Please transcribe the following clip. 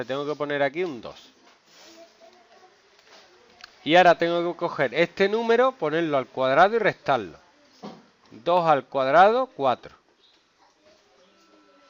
tengo que poner aquí un 2. Y ahora tengo que coger este número, ponerlo al cuadrado y restarlo. 2 al cuadrado, 4.